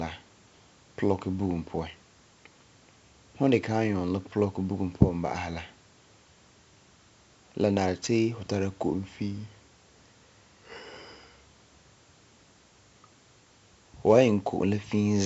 la plugi bugum puan. Fu dikɛ iron la plug bugum puan ba'asɛ la, la nari ti fu tara koom fii. Fu wan iŋɛ ko'om la fii